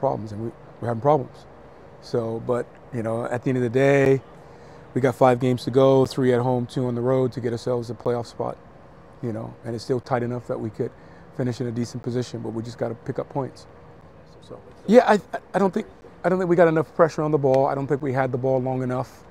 problems, and we, we're having problems. So, but you know, at the end of the day, we got five games to go, three at home, two on the road to get ourselves a playoff spot, you know, and it's still tight enough that we could finish in a decent position, but we just got to pick up points. So, yeah, I, I don't think I don't think we got enough pressure on the ball. I don't think we had the ball long enough